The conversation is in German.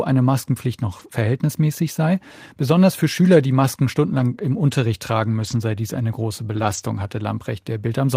eine Maskenpflicht noch verhältnismäßig sei. Besonders für Schüler, die Masken stundenlang im Unterricht tragen müssen, sei dies eine große Belastung, hatte Lambrecht der Bild am